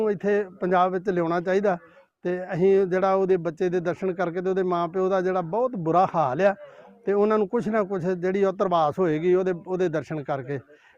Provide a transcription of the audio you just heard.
ਨੂੰ ਇੱਥੇ ਪੰਜਾਬ ਵਿੱਚ ਲਿਆਉਣਾ ਚਾਹੀਦਾ ਤੇ ਅਸੀਂ ਜਿਹੜਾ ਉਹਦੇ ਬੱਚੇ ਦੇ ਦਰਸ਼ਨ ਕਰਕੇ ਤੇ ਉਹਦੇ ਮਾਪਿਓ ਦਾ ਜਿਹੜਾ ਬਹੁਤ ਬੁਰਾ ਹਾਲ ਆ ਤੇ ਉਹਨਾਂ ਨੂੰ ਕੁਝ ਨਾ ਕੁਝ ਜਿਹੜੀ ਉਹ ਤਰਵਾਸ ਹੋਏਗੀ ਉਹਦੇ ਉਹਦੇ ਦਰਸ਼ਨ ਕਰਕੇ